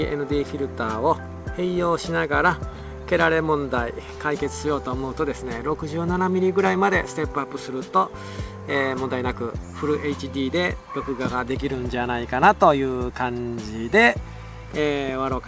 ND フィルターを併用しながら蹴られ問題解決しようと思うとですね 67mm ぐらいまでステップアップすると、えー、問題なくフル HD で録画ができるんじゃないかなという感じで、えー、終わろうか